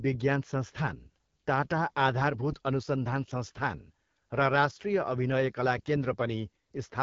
विज्ञान संस्थान, टाटा आधारभूत अनुसन्धान संस्थान र राष्ट्रिय अभिनय कला केन्द्र पनि